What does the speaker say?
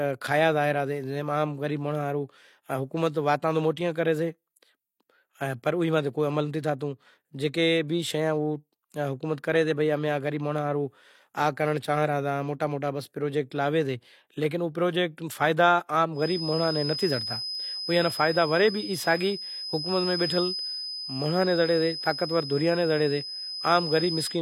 کھایا زایا ریں ان غریب مانڑو ہاروں حکومت واتیاں تو موٹیاں کرے ائیں پر اینی وات تے کوئی عمل نتھی تھاتو، حکمران پروجیکٹ لائیں ریا تو فائدا غریب مانڑو ناں نتھی زڑتا۔ تو فائدا ورے بھی ساگی طاقتور مانڑاں ناں زڑیں سیں زکو اگے ئی حکومت میں سے غریب